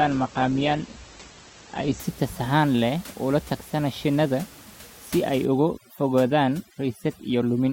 maqaamiyaan ay si tsahaaan leh ula taksana shinnida si ay uga fogaadaan rysad iyo lumin.